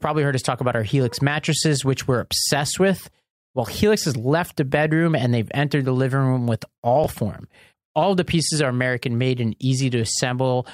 probably heard us talk about our Helix mattresses, which we're obsessed with. Well, Helix has left the bedroom and they've entered the living room with Allform. All the pieces are American made and easy to assemble.